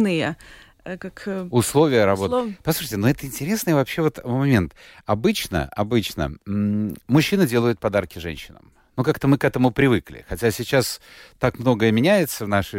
трудные э, как э, условия работы. Услов... Послушайте, но ну это интересный вообще вот момент. Обычно, обычно мужчины делают подарки женщинам. Но ну, как-то мы к этому привыкли. Хотя сейчас так многое меняется в нашей